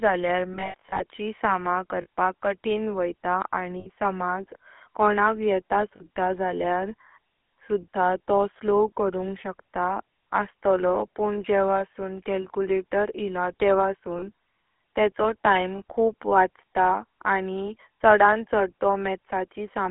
जाल्यार मॅथ्स ची समा करपाक कथिन व्होईता आनि समझ कोणक येता सुधा जाल्यार सुधा तो स्लो करुंग शक्त आस्तलो पण जेवां सुन कॅलक्यूलटर इला तेवां सुन तेंचो टाइम खूप वचता आनि चादन चड तो मॅथ्स ची